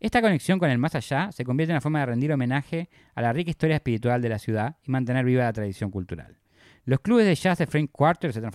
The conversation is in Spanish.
Esta conexión con el más allá se convierte en una forma de rendir homenaje a la rica historia espiritual de la ciudad y mantener viva la tradición cultural. Los clubes de jazz de Frank Quarter se